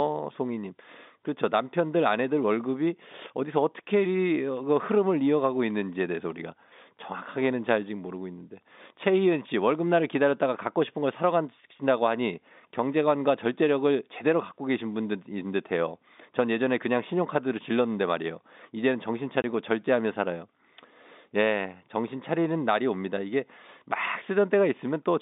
송이님. 그렇죠. 남편들, 아내들 월급이 어디서 어떻게 이 어, 그 흐름을 이어가고 있는지에 대해서 우리가 정확하게는 잘 지금 모르고 있는데. 최희은 씨, 월급날을 기다렸다가 갖고 싶은 걸 사러 간다고 하니 경제관과 절제력을 제대로 갖고 계신 분들인 듯 해요. 전 예전에 그냥 신용카드로 질렀는데 말이에요. 이제는 정신 차리고 절제하며 살아요. 예, 정신 차리는 날이 옵니다. 이게 막 쓰던 때가 있으면 또